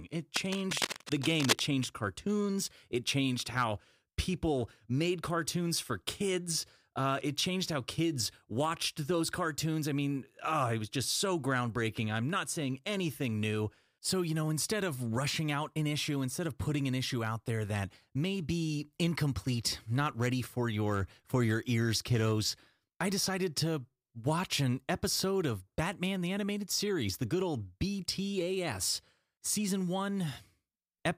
It changed the game. It changed cartoons. It changed how people made cartoons for kids. Uh, it changed how kids watched those cartoons. I mean, oh, it was just so groundbreaking. I'm not saying anything new. So, you know, instead of rushing out an issue, instead of putting an issue out there that may be incomplete, not ready for your for your ears, kiddos, I decided to watch an episode of Batman the Animated Series, the good old BTAS, season 1,